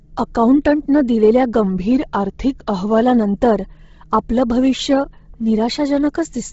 अकाऊंटंटनं दिलेल्या गंभीर आर्थिक अहवालानंतर आपलं भविष्य निराशाजनकच दिसतंय.